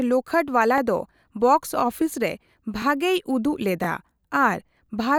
ᱞᱳᱠᱷᱚᱰᱵᱟᱞᱟ ᱫᱚ box office ᱨᱮ ᱵᱷᱟᱹᱜᱤᱭ ᱩᱫᱩᱜ ᱞᱮᱫᱟ ᱟᱨ